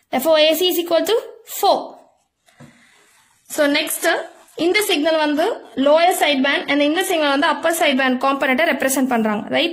Therefore AC is equal to 4. So next இந்த signal வந்து lower side band and இந்த signal வந்து upper side band காம்பனட்டை represent பண்றாங்க ரைட்